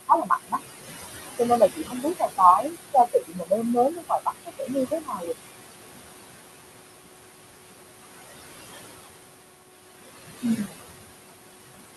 khá là mặn á. Cho nên là chị không biết là cái cái gia vị mà nêm nếm ở ngoài Bắc nó sẽ như thế nào Quỳnh hả? Ừ.